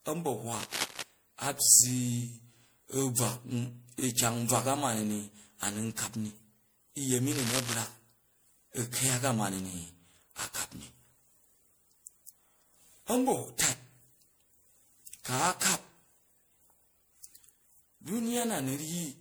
a̱mbahwa, a̱ byyi kyang nbwak ma ni ni anu nkap ni uyemi nu na brang u̱ ku̱yak a mani ni a kap ni a̱nbatat, ku a kap duniya na nu ryyi